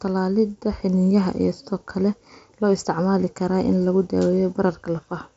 ku-tallaalidda xiniinyaha ayaa sidoo kale loo isticmaali karaa in lagu daaweeyo bararka lafaha.